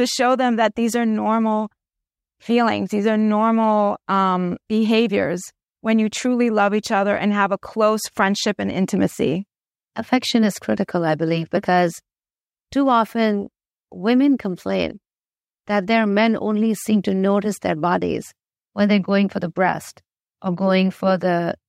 show them that these are normal feelings. These are normal um, behaviors when you truly love each other and have a close friendship and intimacy. Affection is critical, I believe, because too often women complain that their men only seem to notice their bodies when they're going for the breast or going for the,